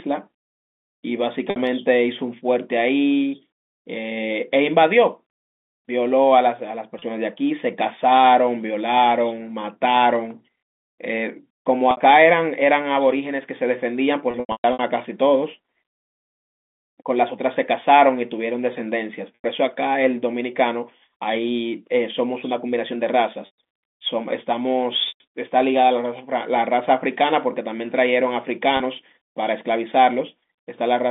isla y básicamente hizo un fuerte ahí eh, e invadió. Violó a las, a las personas de aquí, se casaron, violaron, mataron. Eh, como acá eran, eran aborígenes que se defendían, pues lo mataron a casi todos con las otras se casaron y tuvieron descendencias. Por eso acá el dominicano, ahí eh, somos una combinación de razas. Som- estamos, está ligada la raza, fra- la raza africana porque también trajeron africanos para esclavizarlos. Está la